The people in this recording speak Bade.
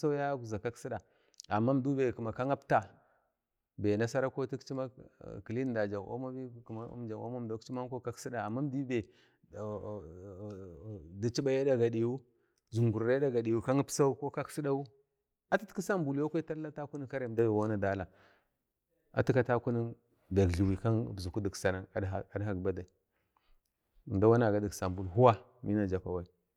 ipsayi aukza kak sida amma əmdau be kak apta bai nasara kotakchi mama akchi manko kak sida di chiba ada gadiwu zungurra ada gadiwu kak ipsa kokak sidawu atitkusambul yo kwaya atu kata karai bai əmda va wana dala atu kata akunik bai kibzuku dik sanak adkak badai, əmda wanaga dik sambul huwa bina jappa bai